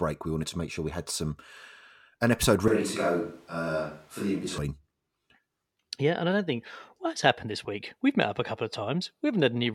break, we wanted to make sure we had some an episode ready to go uh, for the in between. Yeah, and I don't think what's happened this week. We've met up a couple of times. We haven't had any